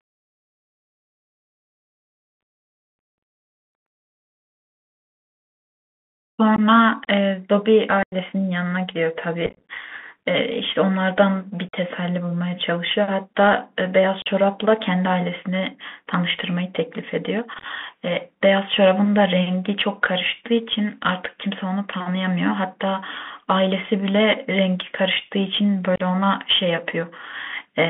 Sonra e, Dobby ailesinin yanına gidiyor tabii. E, işte onlardan bir teselli bulmaya çalışıyor. Hatta e, beyaz çorapla kendi ailesini tanıştırmayı teklif ediyor. E, beyaz çorabın da rengi çok karıştığı için artık kimse onu tanıyamıyor. Hatta ailesi bile rengi karıştığı için böyle ona şey yapıyor.